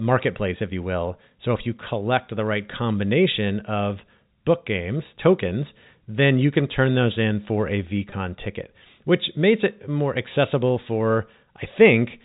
marketplace, if you will. So if you collect the right combination of book games tokens, then you can turn those in for a VeeCon ticket, which makes it more accessible for I think